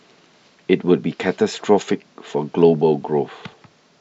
it would be catastrophic for global growth